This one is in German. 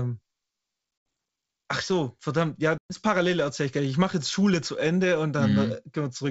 ach so, verdammt, ja, ist parallel erzähle ich gleich. Ich mache jetzt Schule zu Ende und dann mhm. Äh, gehen wir zurück.